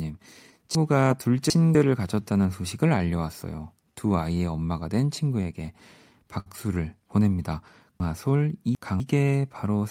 친구가 둘째를 가졌다는 소식을 알려왔어요. 두 아이의 엄마가 된 친구에게 박수를 보냅니다. 강하솔, 이게 바로